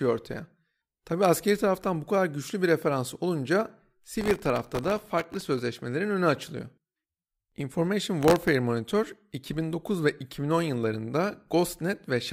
ortaya. Tabi askeri taraftan bu kadar güçlü bir referans olunca sivil tarafta da farklı sözleşmelerin önü açılıyor. Information Warfare Monitor 2009 ve 2010 yıllarında GhostNet ve